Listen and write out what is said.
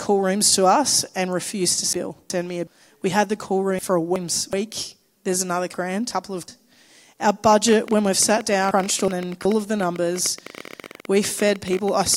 cool rooms to us and refused to send me a bill. We had the cool rooms for a week. There's another couple of grand. Our budget, when we've sat down and crunched all of the numbers, we fed people, I